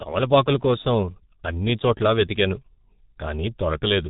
తమలపాకుల కోసం అన్ని చోట్లా వెతికాను కానీ దొరకలేదు.